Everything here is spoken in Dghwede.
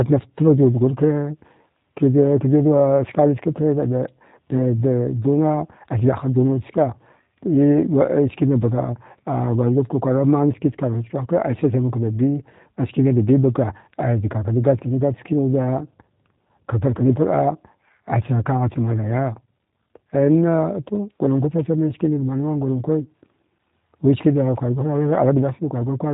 gatnaft dvachwudgurki ke kajuda skarniska de duna aicha zaɗhaddunawudske ai skinacha baka gwadjgaft kwakwara manskid karfichka hakana aya chachamvakada bi askina da bibaka aya kakadaju gatknugat skin wuda ka parɗkniparɗa aicha kaghacha manaraya aya na to gurunkwa chachama skinada manuman gurankwai wiskada kwargurikwar ghigha ali gdass na kwargurikwar